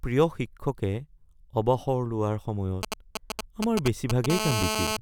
প্ৰিয় শিক্ষকে অৱসৰ লোৱাৰ সময়ত আমাৰ বেছিভাগেই কান্দিছিল।